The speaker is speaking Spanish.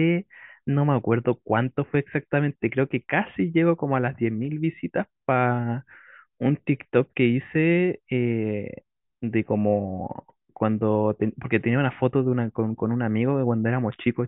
no me acuerdo cuánto fue exactamente, creo que casi llego como a las 10.000 visitas un TikTok que hice eh, de como cuando, ten- porque tenía una foto de una, con, con un amigo de cuando éramos chicos,